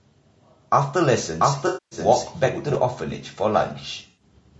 after lessons he walk back to the orphanage for lunch